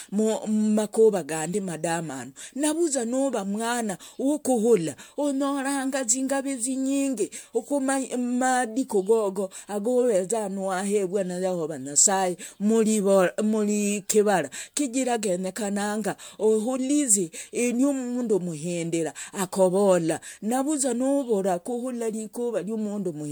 mumakuva kande amadamanu. Navuzwa nuva umwana wukuhula unyoranga izingave izinyinge kumadiku gogo goveza nuwahezwa na yahova nyasaye mukivara. chigara genyekana uhulize iryuu umundu muhindira akovola. na vuzwa nuvura kuhula ryu umundu